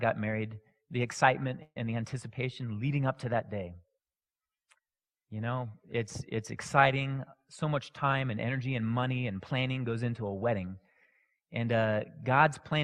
got married the excitement and the anticipation leading up to that day. You know, it's it's exciting. So much time and energy and money and planning goes into a wedding, and uh, God's planning